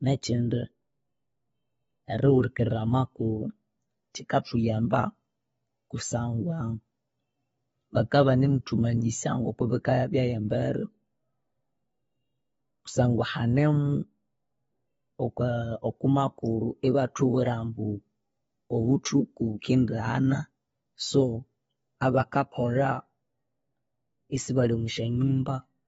Nekyindi erihulikiriraa amakuru kyikathuyamba kusangwa bakabanemu thumanyisya ngoku bikayabya embere kusangwa hanemu okwa okwamakuru ibathubwirambu obuthuku bukindi ghana so abakakolha isibali omwasyanyumba